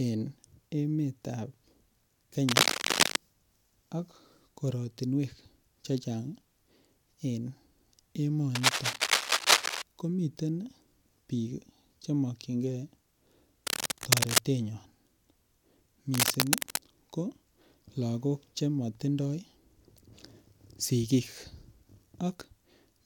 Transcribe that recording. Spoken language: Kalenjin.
en emetab kenya ak korotinwek chechang en emonito komiten biik chemokyinge toretenywan missing ko lakok chemotindoi sigik ak